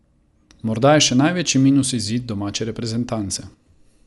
Morda je še največji minus izid domače reprezentance.